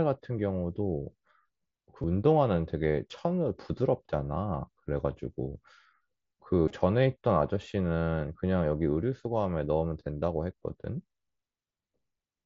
같은 경우도 그 운동화는 되게 천을 부드럽잖아. 그래가지고 그 전에 있던 아저씨는 그냥 여기 의류수거함에 넣으면 된다고 했거든.